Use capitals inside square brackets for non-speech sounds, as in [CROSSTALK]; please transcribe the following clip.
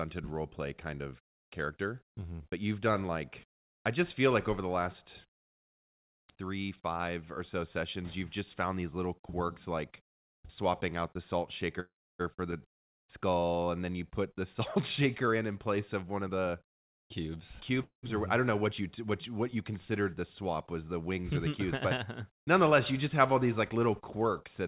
stunted role play kind of character, mm-hmm. but you've done like I just feel like over the last three, five or so sessions, you've just found these little quirks like swapping out the salt shaker for the skull, and then you put the [LAUGHS] salt shaker in in place of one of the cubes cubes or mm-hmm. i don't know what you what you, what you considered the swap was the wings or the cubes but [LAUGHS] nonetheless you just have all these like little quirks that's